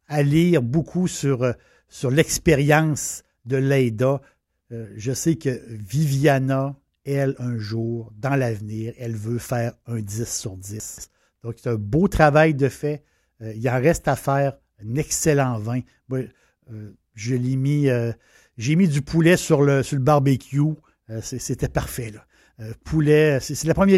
à lire beaucoup sur, euh, sur l'expérience de Leida, je sais que Viviana, elle, un jour, dans l'avenir, elle veut faire un 10 sur 10. Donc, c'est un beau travail de fait. il en reste à faire un excellent vin. je l'ai mis j'ai mis du poulet sur le, le barbecue. C'était parfait. Là. Euh, poulet. C'est la première